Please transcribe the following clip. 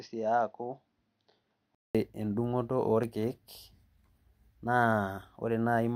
sii aaku ore endungoto orkiek naa ore naji